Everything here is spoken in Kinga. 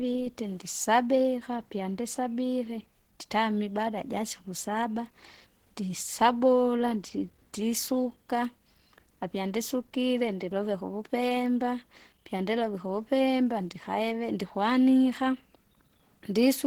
ndisabiha pyandisabike, nditame ibaada jasiku saba, ndiisabula, ndi- ndisuka, apyandisukile ndiloveka uvupemba, pyandilovike uvupemba ndihave ndikwanika. Ndisuka